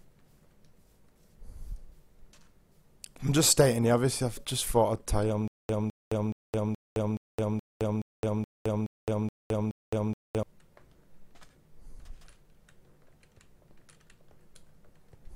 I'm just stating the obvious. I've just thought I'd tell you I'm